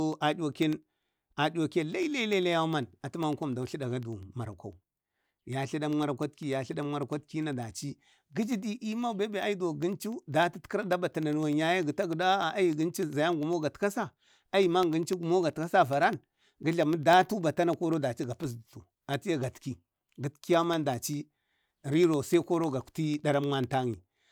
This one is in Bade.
ayuwaken lallallayau man atu mankwo emdau tladagadu marakwa. Ya tladak marakwatki ya tladak marakwatki na daci gi jidu eema babe gincu datut kira da bati nanawan yaye ga takda kincu aae zayan gumo gatkasasai, ayma gincu gumo gatkasa avaran gi jlamu datau batu na daci ga pasdi ati ye gatki. Riro sai gakti yauman daci darək mantanny